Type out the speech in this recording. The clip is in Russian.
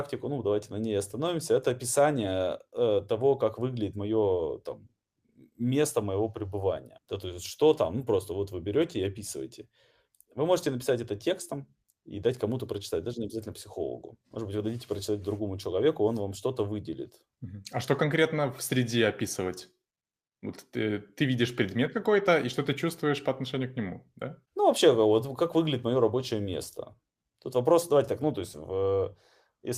практику, ну, давайте на ней остановимся. Это описание э, того, как выглядит мое, там, место моего пребывания. Да, то есть, что там, ну, просто вот вы берете и описываете. Вы можете написать это текстом, и дать кому-то прочитать, даже не обязательно психологу. Может быть, вы дадите прочитать другому человеку, он вам что-то выделит. А что конкретно в среде описывать? Вот ты, ты видишь предмет какой-то, и что ты чувствуешь по отношению к нему, да? Ну, вообще, вот как выглядит мое рабочее место. Тут вопрос, давайте так, ну, то есть, в, если